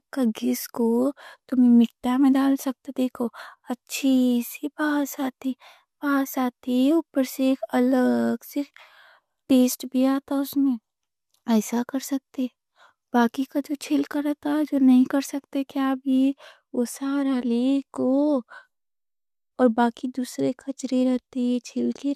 کا زیسٹ کو تمہیں مٹّی میں ڈال سکتے، دیکھو، اچھی سی باس آتی، باس آتی۔ اوپر سے ایک الگ سے پیسٹ بھی آتا اس میں، ایسا کر سکتے، باقی کا جو چھلکا رہتا، جو نہیں کر سکتے۔ کیا بھی، وہ سارا لے کو، اور باقی دوسرے کچرا رہتے، چھلکے